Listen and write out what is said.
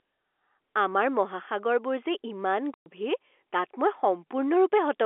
আমাৰ মহাসাগৰবোৰ যে ইমান গভীৰ তাত মই সম্পূৰ্ণৰূপে